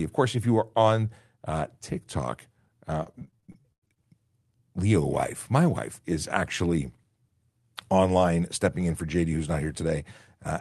Of course, if you are on uh, TikTok, uh, Leo wife, my wife, is actually online stepping in for JD, who's not here today, uh,